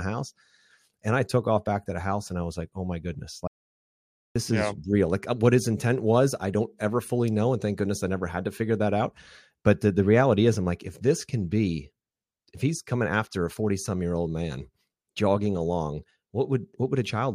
house and i took off back to the house and i was like oh my goodness this is yeah. real. Like uh, what his intent was, I don't ever fully know. And thank goodness I never had to figure that out. But the, the reality is, I'm like, if this can be, if he's coming after a 40 some year old man jogging along, what would, what would a child